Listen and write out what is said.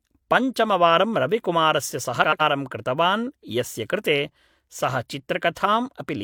पञ्चमवारं रविकुमारस्य सहकारं कृतवान् यस्य कृते सः चित्रकथाम् अपि